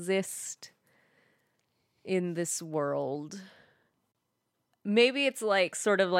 exist in this world? maybe it's like sort of